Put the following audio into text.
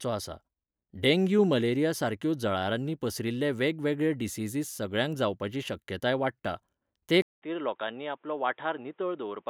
आसा. Dengue malaria सारक्यो जळारांनी पसरिल्ले वेगवेगळे diseases सगळ्यांक जावपाची शक्यताय वाडटा. ते खातीर लोकांनी आपलो वाठार नितळ दवरपाक